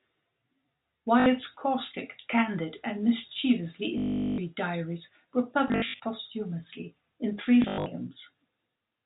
Wyatt's caustic, candid and mischievously indiscreet diaries were published posthumously in three volumes.